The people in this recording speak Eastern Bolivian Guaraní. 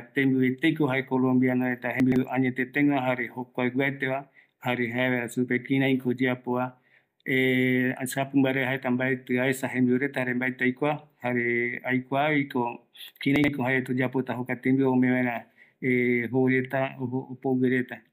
tembiu jaeteko kua colombia peguava, jare jaevaera kiako jae tembiu jokuaɨgua, jare kïraïko oyaporetava, jukuraï amoerakua vaera